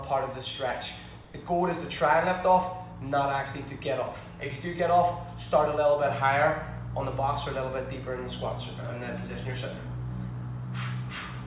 part of the stretch. The goal is to try and lift off, not actually to get off. If you do get off, start a little bit higher on the box or a little bit deeper in the squats and the position you're sitting.